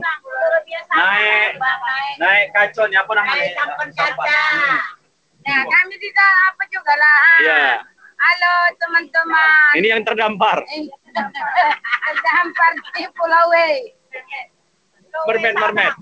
naik naik kacon ya apa namanya naik kaca nah kami tidak apa juga lah iya halo teman-teman ini yang terdampar terdampar eh, di Pulau W mermaid mermaid